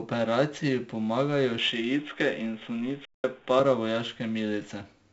operaciji pomagajo šiitske in sunitske paravojaške milice.